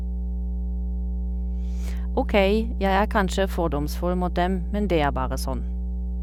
Åkei, jeg er kanskje fordomsfull mot dem, men det er bare sånn.